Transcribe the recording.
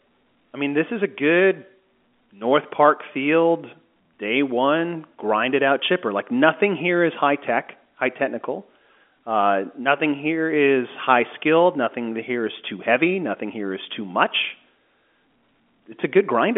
I mean, this is a good North Park Field, day one, grinded out chipper. Like nothing here is high tech, high technical. Uh, nothing here is high skilled. Nothing here is too heavy. Nothing here is too much. It's a good grinder.